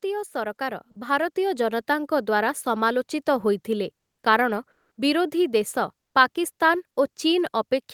ସରକାର ଭାରତୀୟ ଜନତାଙ୍କ ଦ୍ୱାରା ସମାଲୋଚିତ ହୋଇଥିଲେ, କାରଣ ବିରୋଧୀ ଦେଶ ପାକିସ୍ଥାନ ଓ ଚୀନ ଅପେକ୍ଷା